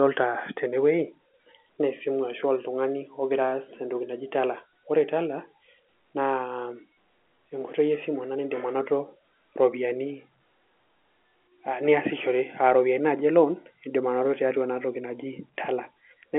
nidolta tenewei, na esimu ashu oltung'ani ogira aas entoki naji Tala. Ore Tala, naa enkoitoi esimu ena niidim anoto iropiyiani ah niasishore. Ah iropiyiani naji elon, idim anoto tiatua enatoki naji Tala.